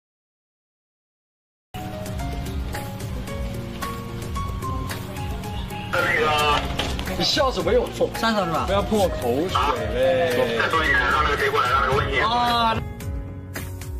那个。你笑什么？我操！三场是吧？不要碰我口水嘞！再多一点，让那个贼过来，让那个温牛。啊！